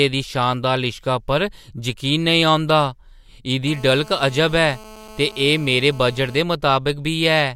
दी शानदार लिश्का पर जकीन नेईं औंदा! इʼदी डलक अजब ऐ, ते एह् मेरे बजटै दे मताबक बी ऐ।